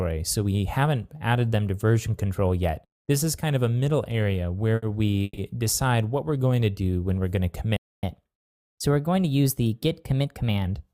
so we haven't added them to version control yet. This is kind of a middle area where we decide what we're going to do when we're going to commit. So we're going to use the git commit command